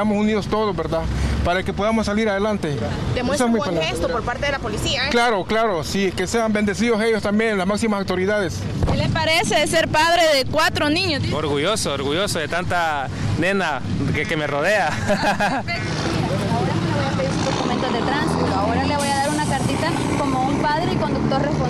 seamos unidos todos, ¿verdad? para que podamos salir adelante. Demuestra un buen gesto por parte de la policía. ¿eh? Claro, claro, sí, que sean bendecidos ellos también, las máximas autoridades. ¿Qué le parece ser padre de cuatro niños? Orgulloso, orgulloso de tanta nena que, me rodea. Ahora voy a de tránsito, ahora le voy a dar una cartita como un padre y conductor